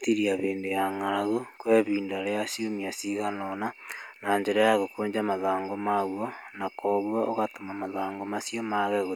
gwĩtiiria hĩndĩ ya ng'aragu kwa ihinda rĩa ciumia cigana ũna na njĩra ya gũkũnja mathangũ maguo na kwoguo ũgatũma mathangũ macio mage